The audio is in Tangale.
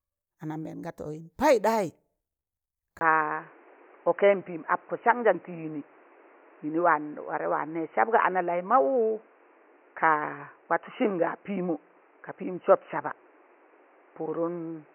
ga to yịn payụkɗayị, kaa ọkẹyim pịịm ọpkọ sannjann tị yịnị, yịnị wọ yịnị wa nẹz sab ga ana laịmaụwụ ka watụ sịmga pịịmọ ka pịịm sọp saba, pụụrụm